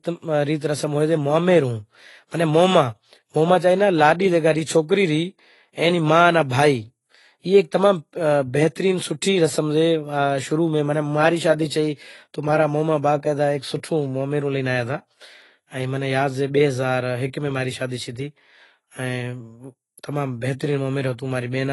کوشش لاگی پڑی اے ای ماتھے کام کرے۔ ڈوکراں جاں جانونڑو اوہیں بھی سے۔ ڈوکراں ناں آویں۔ دست الٹیوں بھی تھئی زائیں ایویں بیزیں بیماریں تھے زائیں خاش کرے ڈوکرا ڈوکھیے حالت میں تھے زائیں۔ ایوا ڈوکراں مانڑاں ناں۔ گھر واری زاتی رہئے تو وچارے ناں ڈوکھیائی تو تھائے۔ پیشو